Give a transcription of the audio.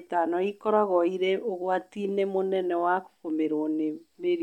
ĩtano ikoragwo irĩ ũgwati-inĩ mũnene wa kũgũmĩrũo nĩ mĩrimũ